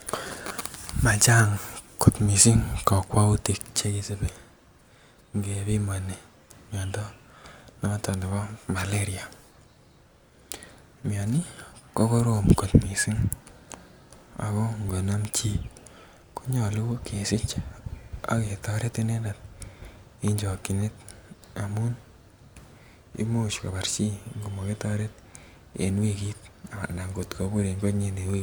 Machang' kot mising' kokwoutik Che kisubi olon kibimoni miondo nebo malaria mioni ko korom kot mising' ako ngonam chi konyolu kesich ak ketoret inendet en chokyinet amun Imuch kobar chii angot komakitoret en wikit anan ngot kobur en konyin en